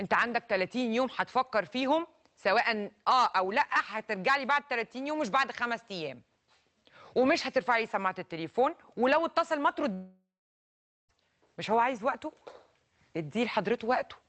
انت عندك 30 يوم هتفكر فيهم سواء اه او لا هترجع لي بعد 30 يوم مش بعد خمس ايام ومش هترفع لي سماعه التليفون ولو اتصل ما ترديش مش هو عايز وقته ادي لحضرته وقته